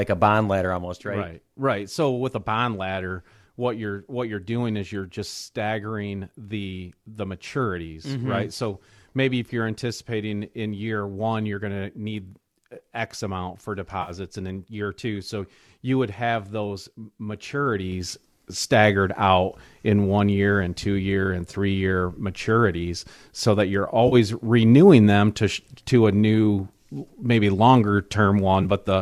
like a bond ladder almost, right? Right. Right. So with a bond ladder, what you're what you're doing is you're just staggering the the maturities, mm-hmm. right? So maybe if you're anticipating in year 1 you're going to need X amount for deposits and in year 2, so you would have those maturities staggered out in one year and two year and three year maturities so that you're always renewing them to to a new maybe longer term one but the